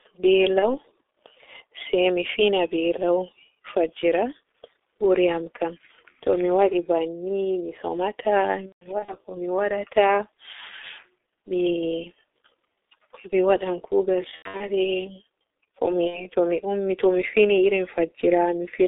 be se mi fina be lau fajjira buri am kam. To mi waadai banni mi soomata mi waada ko mi waadata. Mi mi waadan kuugal saare ko mi to mi fini irin fajjira mi